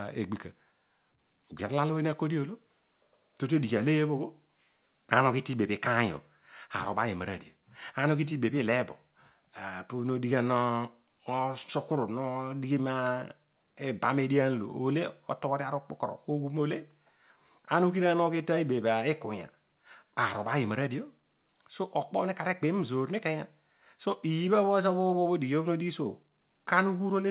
egbika ageiy arala lo no min akodi oolo to di odighi ale bho. Ana nghi tibebh ikaiy o aruuba imara dio ana ughi tibebh ileebo pobho no digha no sukuru no teiy iban edian obe otobhory aru kpukoro ole, ana ughiraan ughi tari bebh ikunya aruuba imara dio. So okpo ibha neghim zoon mikenya. So iibha bho ezobho odighi o nodighi suo kana ughuron